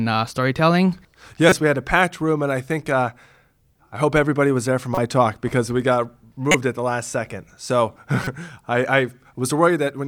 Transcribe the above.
uh, storytelling. Yes, we had a packed room, and I think uh, I hope everybody was there for my talk because we got moved at the last second. So I, I was worried that when